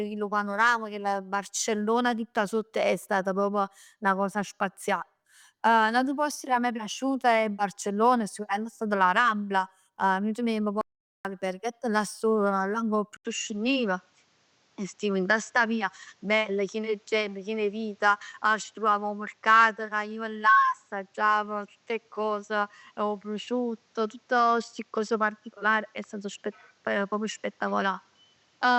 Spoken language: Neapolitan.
chillu panoram, Barcellona tutta sott è stata proprj 'na cosa spazial. N'atu post ca m'è piaciut 'e Barcellona, sicuramente è stata la Rambla. Nuje teniemm proprj l'alberghetto là sopra, ca tu scenniv e stiv dint 'a sta via, bella chien 'e gent, chien 'e vita, c' truvammero 'o mercato ca tu jev là, assaggiav tutt 'e cose, 'o prosciutto. Tutto sti cos particolari, nel senso spettacol proprj spettacolar.